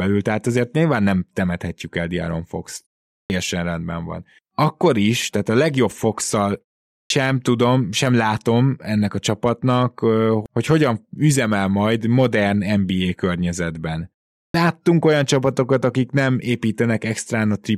belül, tehát azért nyilván nem temethetjük el Diaron Fox-t. Teljesen rendben van. Akkor is, tehát a legjobb fox sem tudom, sem látom ennek a csapatnak, hogy hogyan üzemel majd modern NBA környezetben Láttunk olyan csapatokat, akik nem építenek extrán a